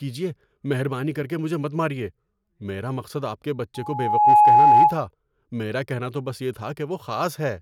کیجیے، مہربانی کر کے مجھے مت ماریے۔ میرا مقصد آپ کے بچے کو بے وقوف کہنا نہیں تھا۔ میرا کہنا تو بس یہ تھا کہ وہ خاص ہے۔